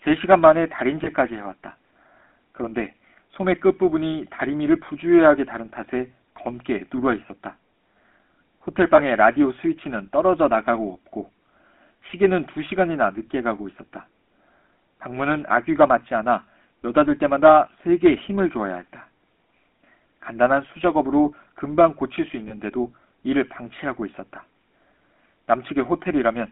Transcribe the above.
3시간 만에 다림질까지 해왔다. 그런데 소매 끝부분이 다리미를 부주의하게 다른 탓에 검게 누러 있었다. 호텔방의 라디오 스위치는 떨어져 나가고 없고 시계는 두시간이나 늦게 가고 있었다. 방문은 아귀가 맞지 않아 여닫을 때마다 세게 힘을 줘야 했다. 간단한 수작업으로 금방 고칠 수 있는데도 이를 방치하고 있었다. 남측의 호텔이라면